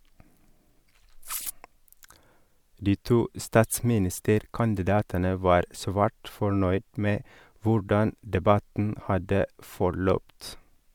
De to statsministerkandidatene var svært fornøyd med hvordan debatten hadde forløpt.